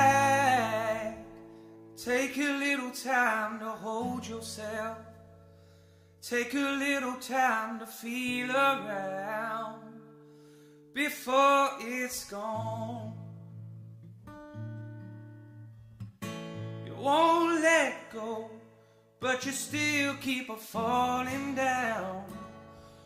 black. Take a little time to hold yourself. Take a little time to feel around before it's gone. You won't let go, but you still keep on falling down.